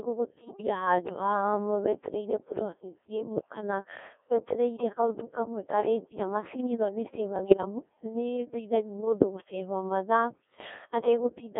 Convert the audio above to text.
ndĩgũgũtindia handũ hamwe wetereire process kana wetereire kaũndũ kamwe karĩki na macini ĩno nĩ ĩcĩbagĩra, nĩ ĩteithagia mũndũ gũcĩba mathaa, ategũtinda